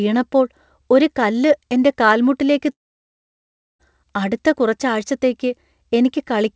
വീണപ്പോൾ ഒരു കല്ല് എന്‍റെ കാൽമുട്ടിലേക്ക് അടുത്ത കുറച്ചു ആഴ്ചത്തേക്ക് എനിക്ക് കളിക്കാൻ